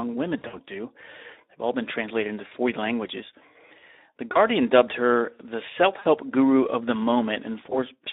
Women Don't Do. They've all been translated into 40 languages. The Guardian dubbed her the self help guru of the moment, and Forbes